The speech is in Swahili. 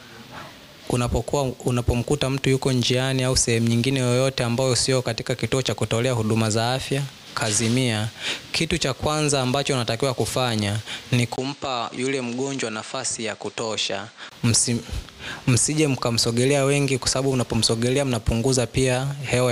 unapokuwa unapomkuta mtu yuko njiani au sehemu nyingine yoyote ambayo sio katika kituo cha kutolea huduma za afya kazimia, kitu cha kwanza ambacho unatakiwa kufanya ni kumpa yule mgonjwa nafasi ya kutosha. Msi, msije mkamsogelea wengi, kwa sababu unapomsogelea mnapunguza pia hewa